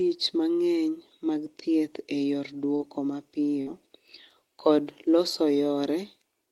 mangény mag thieth e yor duoko mapiyo, kod loso yore,